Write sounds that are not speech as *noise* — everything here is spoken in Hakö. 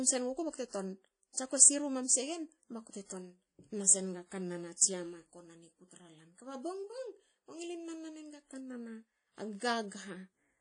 senguku baku te *unintelligible* tsa kue hasiru mam segen ba kute ton nas enaga kannan a tsiama ko nan iku tra lan. Kba bongbong. ko ngilin nan- nan enaga kannan a gagha